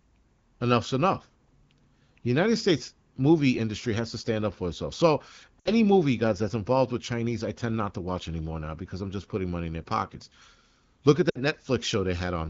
Enough's enough. The United States movie industry has to stand up for itself. So any movie, guys, that's involved with Chinese, I tend not to watch anymore now because I'm just putting money in their pockets. Look at that Netflix show they had on